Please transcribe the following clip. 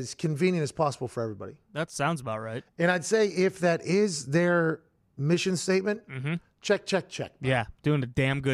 convenient as possible for everybody. That sounds about right. And I'd say if that is their mission statement, mm-hmm. check, check, check. Bro. Yeah, doing a damn good